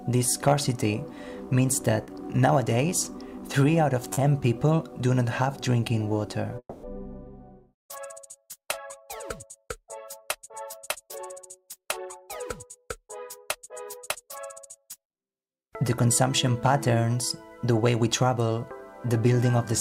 This scarcity means that nowadays, 3 out of 10 people do not have drinking water. The consumption patterns the way we travel, the building of the